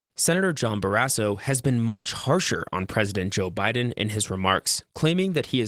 Senator John Barrasso has been much harsher on President Joe Biden in his remarks, claiming that he has